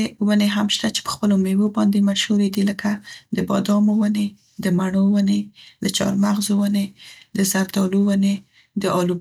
ونې هم شته چې په خپلو میوو باندې مشهورې دي لکه د بادامو ونې، د مڼو ونې، د چارمغزو ونې، د زردالو ونې، د